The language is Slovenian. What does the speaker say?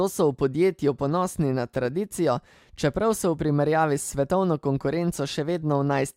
so v podjetju ponosni na tradicijo, čeprav so v primerjavi s svetovno konkurenco še vedno v